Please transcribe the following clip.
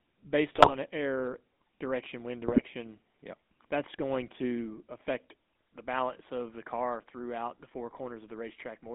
based on air direction, wind direction. Yep. That's going to affect the balance of the car throughout the four corners of the racetrack more